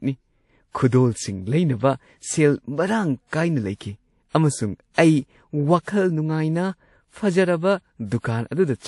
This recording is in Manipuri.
ꯈꯨꯗꯣꯜꯁꯤꯡ ꯂꯩꯅꯕ ꯁꯦꯜ ꯃꯔꯥꯡ ꯀꯥꯏꯅ ꯂꯩꯈꯤ ꯑꯃꯁꯨꯡ ꯑꯩ ꯋꯥꯈꯜ ꯅꯨꯡꯉꯥꯏꯅ ꯐꯖꯔꯕ ꯗꯨꯀꯥꯟ ꯑꯗꯨꯗ